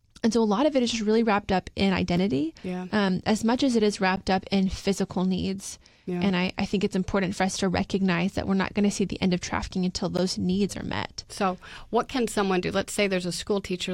and so a lot of it is just really wrapped up in identity, yeah. um, as much as it is wrapped up in physical needs. Yeah. And I, I think it's important for us to recognize that we're not going to see the end of trafficking until those needs are met. So, what can someone do? Let's say there's a school teacher